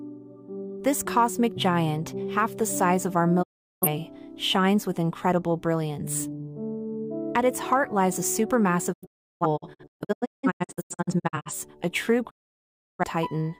This cosmic giant, half the size of our Milky Way, shines with incredible brilliance. At its heart lies a supermassive black hole, a billion times the Sun's mass, a true titan.